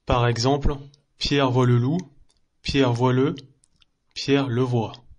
Par exemple, Pierre voit le loup → Pierre voit le → Pierre le voit.